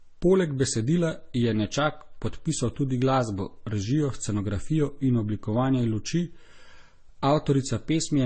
Poleg besedila je Nečak podpisal tudi glasbo, režijo, scenografijo in oblikovanje luči, avtorica pesmi